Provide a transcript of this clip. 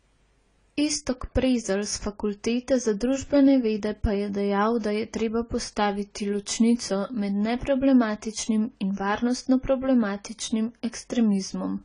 Iztok Prezelj s Fakultete za družbene vede pa je dejal, da je treba postaviti ločnico med neproblematičnim in varnostno problematičnim ekstremizmom.